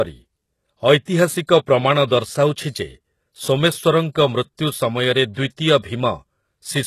ଐତିହାସିକ ପ୍ରମାଣ ଦର୍ଶାଉଛି ଯେ ସୋମେଶ୍ୱରଙ୍କ ମୃତ୍ୟୁ ସମୟରେ ଦ୍ୱିତୀୟ ଭୀମ ଶିଶୁ